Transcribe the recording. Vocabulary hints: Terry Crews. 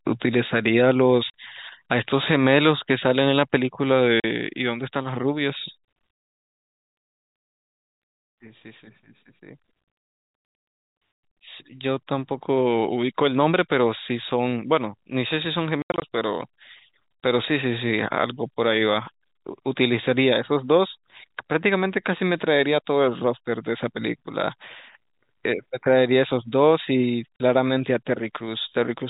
utilizaría los a estos gemelos que salen en la película de ¿Y dónde están las rubias? Sí, sí, sí, sí, sí, sí. S- Yo tampoco ubico el nombre, pero sí son, bueno, ni sé si son gemelos, pero, pero sí, sí, sí, algo por ahí va. U- Utilizaría esos dos. Prácticamente casi me traería todo el roster de esa película. Eh, me traería esos dos y claramente a Terry Crews. Terry Crews